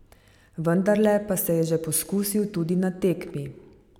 Vendarle pa se je že poskusil tudi na tekmi.